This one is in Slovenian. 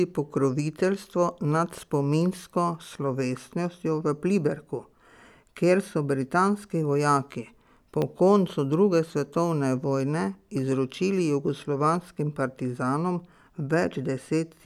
pokroviteljstvo nad spominsko slovesnostjo v Pliberku, kjer so britanski vojaki po koncu druge svetovne vojne izročili jugoslovanskim partizanom več deset